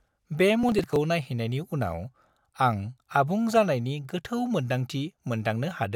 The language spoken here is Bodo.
बे मन्दिरखौ नायहैनायनि उनाव आं आबुं जानायनि गोथौ मोन्दांथि मोनदांनो हादों।